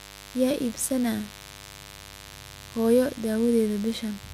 Yaa iibsada hooyada daawada bishaan?